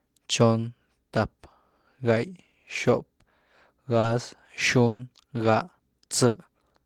tchon, tap, gai, xop, gáz, xun, gá, tzë.